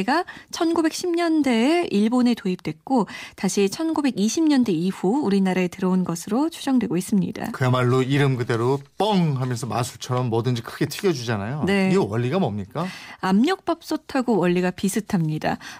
기계가 1910년대에 일본에 도입됐고 다시 1920년대 이후 우리나라에 들어온 것으로 추정되고 있습니다. 그야말로 이름 그대로 뻥 하면서 마술처럼 뭐든지 크게 튀겨주잖아요. 네. 이 원리가 뭡니까? 압력밥솥하고 원리가 비슷합니다.